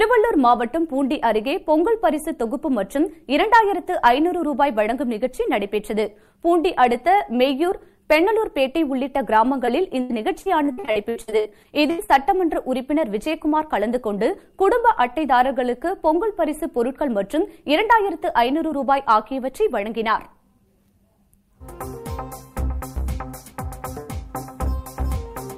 திருவள்ளூர் மாவட்டம் பூண்டி அருகே பொங்கல் பரிசு தொகுப்பு மற்றும் இரண்டாயிரத்து ஐநூறு ரூபாய் வழங்கும் நிகழ்ச்சி நடைபெற்றது பூண்டி அடுத்த மெய்யூர் பேட்டை உள்ளிட்ட கிராமங்களில் இந்த நிகழ்ச்சியானது நடைபெற்றது இதில் சட்டமன்ற உறுப்பினர் விஜயகுமார் கலந்து கொண்டு குடும்ப அட்டைதாரர்களுக்கு பொங்கல் பரிசு பொருட்கள் மற்றும் இரண்டாயிரத்து ஐநூறு ரூபாய் ஆகியவற்றை வழங்கினாா்